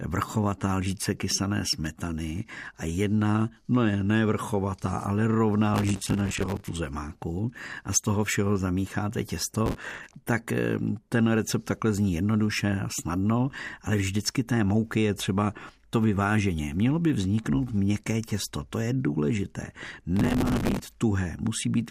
vrchovatá lžíce kysané smetany a jedna, no je ne vrchovatá, ale rovná lžíce našeho tuzemáku a z toho všeho zamícháte těsto, tak eh, ten recept takhle zní jednoduše a snadno, ale vždycky té mouky je třeba to vyváženě. Mělo by vzniknout měkké těsto, to je důležité. Nemá být tuhé, musí být